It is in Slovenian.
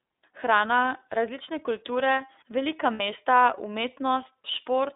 Hrana, različne kulture, velika mesta, umetnost, šport